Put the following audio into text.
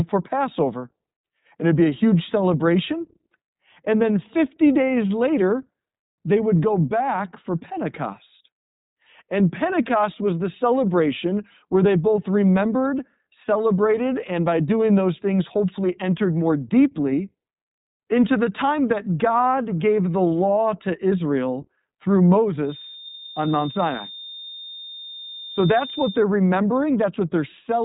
for Passover. And it'd be a huge celebration. And then 50 days later, they would go back for Pentecost. And Pentecost was the celebration where they both remembered, celebrated, and by doing those things, hopefully entered more deeply into the time that God gave the law to Israel through Moses on Mount Sinai. So that's what they're remembering, that's what they're